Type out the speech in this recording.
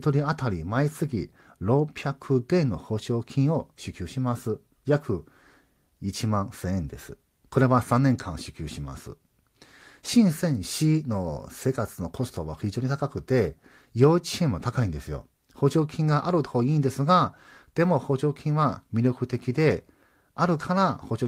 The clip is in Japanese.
人当たり毎月600元の保証金を支給します。約1万1000円です。これは3年間支給します。深鮮市の生活のコストは非常に高くて、幼稚園も高いんですよ。補助金があるといいんですが、でも補助金は魅力的で、あるから補助